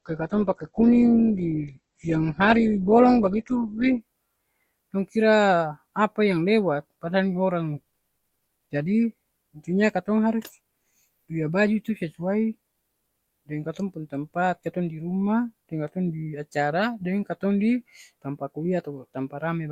katong pake kuning di siang hari bolong bagitu, weh, dong kira apa yang lewat. Padahal ni orang ni. Jadi intinya katong harus lia baju tu sesuai deng katong pung tempat. Katong di rumah deng katong di acara, deng katong di tampa kuliah atau tampa rame